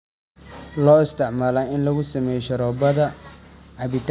Loo isticmaalo in lagu sameeyo sharoobada cabitaanka.